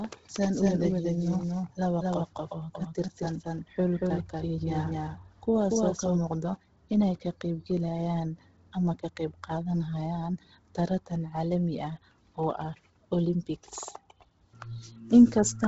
saan u wada jedno, lawa gof oo katirsan xulka kenya, kuwas oo kamuqdo inay kaqebqalayan ama kaqebqadanixayan taratan calami ah, oo ah Olympics, inkasta